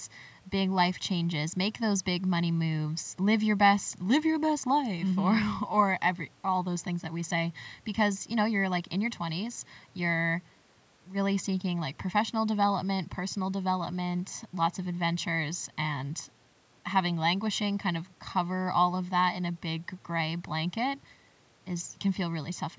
big life changes, make those big money moves, live your best, live your best life, mm-hmm. or or every all those things that we say because you know you're like in your twenties, you're really seeking like professional development, personal development, lots of adventures, and having languishing kind of cover all of that in a big gray blanket is can feel really